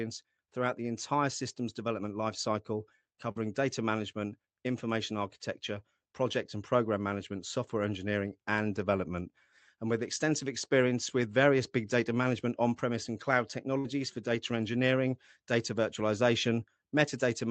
throughout the entire systems development lifecycle, covering data management, information architecture, project and program management, software engineering, and development and with extensive experience with various big data management on premise and cloud technologies for data engineering, data virtualization, metadata